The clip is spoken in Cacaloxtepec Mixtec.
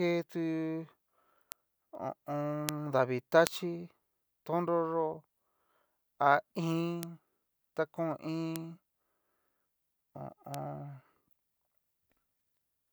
ke tu ho o on. davii taxhí tonnroyó a ín'i ta kon ín'i. ho o on.